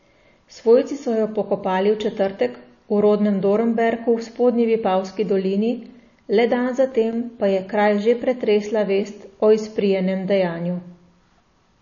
Svojci so jo pokopali v četrtek v rodnem Dornberku v spodnji Vipavski dolini, le dan zatem pa je kraj že pretresla vest o izprijenem dejanju.